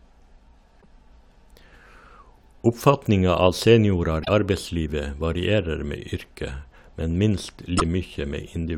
Oppfatninga av seniorar arbeidslivet varierer med yrke, men minst like mykje med